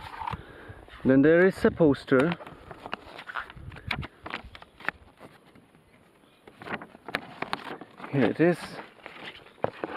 then there is a poster here it is